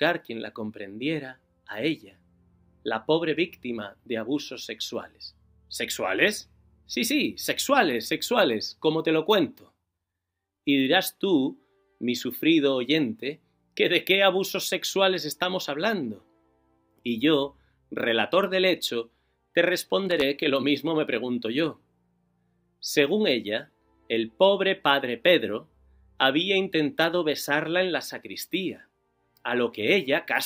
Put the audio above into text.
quien la comprendiera, a ella, la pobre víctima de abusos sexuales. ¿Sexuales? Sí, sí, sexuales, sexuales, como te lo cuento. Y dirás tú, mi sufrido oyente, que de qué abusos sexuales estamos hablando. Y yo, relator del hecho, te responderé que lo mismo me pregunto yo. Según ella, el pobre padre Pedro había intentado besarla en la sacristía, a lo que ella,